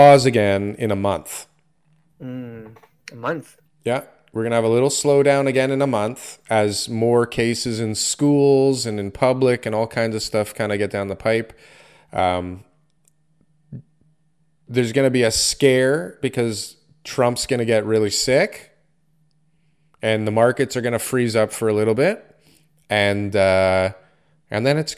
pause again in a month. Mm, a month. Yeah. We're going to have a little slowdown again in a month as more cases in schools and in public and all kinds of stuff kind of get down the pipe. Um, there's going to be a scare because Trump's going to get really sick and the markets are going to freeze up for a little bit. And, uh, and then it's